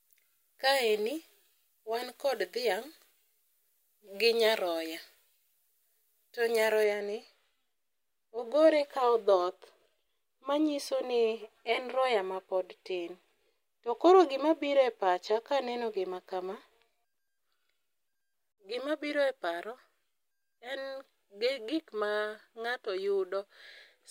Kaeni wankod dhiang' gi nyaroya, to nyaroyani ogore ka odhoth, manyiso ni en roya mapod tin, to koro gimabiro e pacha kaneno gima kama, gimabiro e paro en gi gik mang'ato yudo